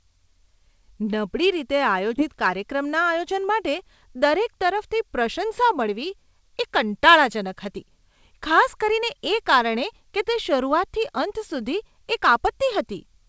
નબળી રીતે આયોજિત કાર્યક્રમના આયોજન માટે દરેક તરફથી પ્રશંસા મળવી એ કંટાળાજનક હતી, ખાસ કરીને એ કારણે કે તે શરૂઆતથી અંત સુધી એક આપત્તિ હતી.